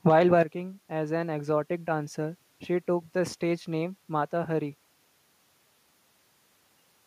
While working as an exotic dancer, she took the stage name Mata Hari.